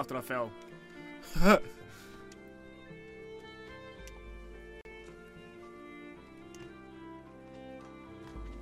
after I fell.